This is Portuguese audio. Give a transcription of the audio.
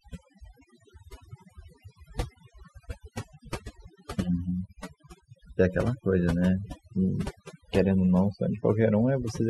Uhum. É aquela coisa, né? Hum, Querendo ou não, o sonho de qualquer um é você